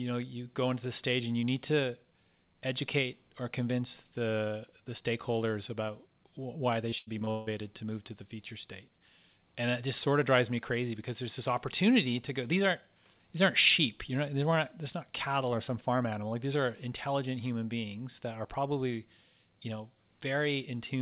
know, you go into the stage and you need to educate or convince the the stakeholders about w- why they should be motivated to move to the feature state, and that just sort of drives me crazy because there's this opportunity to go. These aren't these aren't sheep. You know, they weren't. There's not cattle or some farm animal. Like these are intelligent human beings that are probably, you know, very in tune